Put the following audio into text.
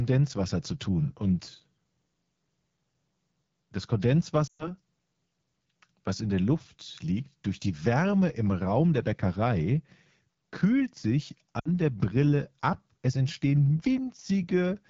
Kondenswasser zu tun und das Kondenswasser, was in der Luft liegt, durch die Wärme im Raum der Bäckerei, kühlt sich an der Brille ab. Es entstehen winzige